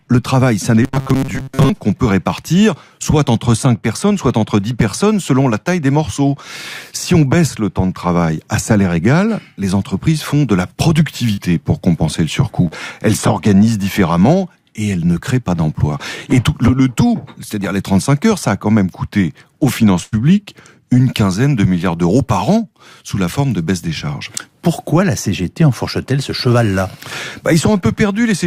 le travail, ça n'est pas comme du pain qu'on peut répartir, soit entre 5 personnes, soit entre 10 personnes, selon la taille des morceaux. Si on baisse le temps de travail à salaire égal, les entreprises font de la productivité pour compenser le surcoût. Elles s'organisent différemment et elle ne crée pas d'emplois. Et tout, le, tout, c'est-à-dire les 35 heures, ça a quand même coûté aux finances publiques une quinzaine de milliards d'euros par an sous la forme de baisse des charges. Pourquoi la CGT enfourche-t-elle ce cheval-là bah, Ils sont un peu perdus les